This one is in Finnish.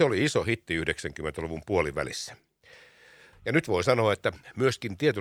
oli iso hitti 90-luvun puolivälissä. Ja nyt voi sanoa, että myöskin tietyllä